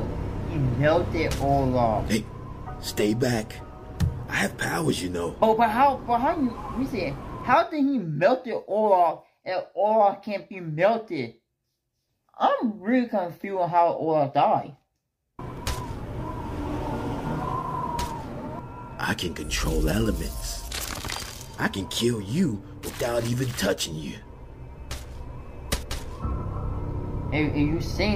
he melted Olaf. Hey, stay back. I have powers, you know. Oh, but how, but how how did he melt it Olaf and Olaf can't be melted? I'm really confused on how Olaf died. I can control elements. I can kill you without even touching you. If, if you're saying